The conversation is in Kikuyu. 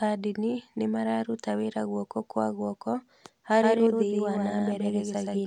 a dini nĩmararũta wĩra guoko kwa guoko harĩ uthii wa nambere gĩcagi-inĩ